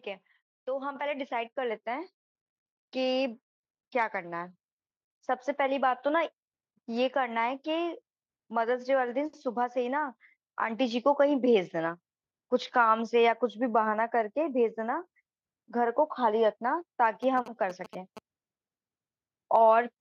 है तो हम पहले डिसाइड कर लेते हैं कि क्या करना है सबसे पहली बात तो ना ये करना है कि मदर्स डे वाले दिन सुबह से ही ना आंटी जी को कहीं भेज देना कुछ काम से या कुछ भी बहाना करके भेज देना घर को खाली रखना ताकि हम कर सकें और